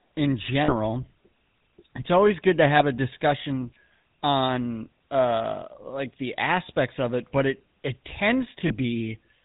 in general, it's always good to have a discussion on uh, like the aspects of it, but it it tends to be